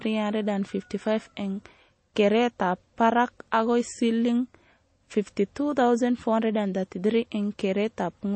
eng keretab barak akoi siling.52433 eng keretab